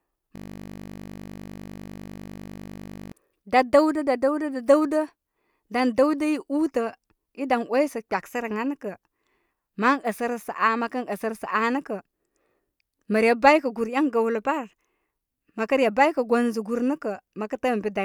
da dəw də' da dəw də da dəwdə. Dan dəwdə uuta i istə i dan oysə kpyaksərəya kə' man əsərə sə' a a. Mə kən əsərə sə aa nə kə', mə re baykə gur en gəwlə par. Mə kə' re baykə gonzə gur nə' kə mə kə tə'ə' mə be